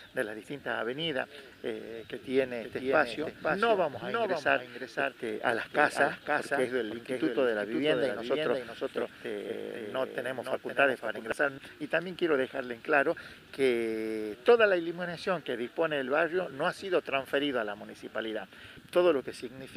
de las distintas avenidas eh, que tiene este espacio. No vamos a ingresar este, a las casas porque es del Instituto de la Vivienda y nosotros no tenemos facultades para ingresar. Y también quiero dejarle en claro que toda la iluminación que dispone el barrio no ha sido transferida a la municipalidad todo lo que